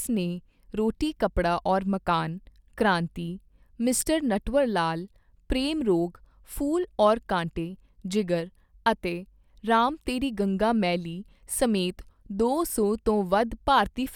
ਨੇ 'ਰੋਟੀ ਕੱਪੜਾ ਔਰ ਮਕਾਨ', 'ਕ੍ਰਾਂਤੀ', 'ਮਿਸਟਰ ਨਟਵਰਲਾਲ', 'ਪ੍ਰੇਮ ਰੋਗ', 'ਫੂਲ ਔਰ ਕਾਂਟੇ', 'ਜਿਗਰ' ਅਤੇ 'ਰਾਮ ਤੇਰੀ ਗੰਗਾ ਮੈਲੀ' ਸਮੇਤ ਦੋ ਸੌ ਤੋਂ ਵੱਧ ਭਾਰਤੀ